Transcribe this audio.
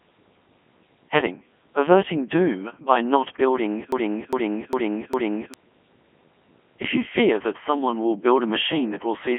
Heading Averting Doom by Not Building If you fear that someone will build a machine that will seize